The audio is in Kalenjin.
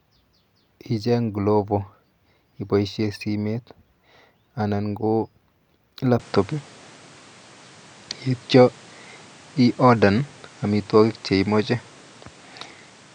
icheng' Glovo iboisien simet anan ko Laptop ii etyo iodan omitwogik cheimoche,